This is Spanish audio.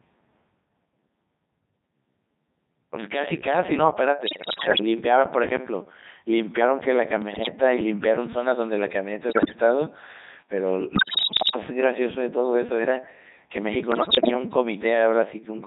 Pues casi, casi, no, espérate. O sea, limpiaba, por ejemplo, limpiaron que la camioneta y limpiaron zonas donde la camioneta hubiera estado, pero lo más gracioso de todo eso era que México no tenía un comité, ahora sí que un